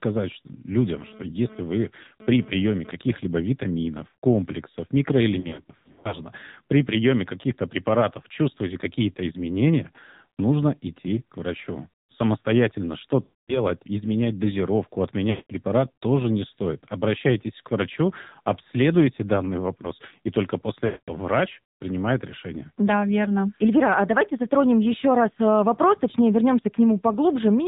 сказать людям, что если вы при приеме каких-либо витаминов, комплексов, микроэлементов, неважно, при приеме каких-то препаратов чувствуете какие-то изменения, нужно идти к врачу. Самостоятельно что-то делать, изменять дозировку, отменять препарат тоже не стоит. Обращайтесь к врачу, обследуйте данный вопрос, и только после врач принимает решение. Да, верно. Эльвира, а давайте затронем еще раз э, вопрос, точнее, вернемся к нему поглубже. Миф